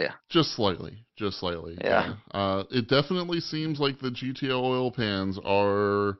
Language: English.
idea. Just slightly, just slightly. Yeah. yeah. Uh, it definitely seems like the GTO oil pans are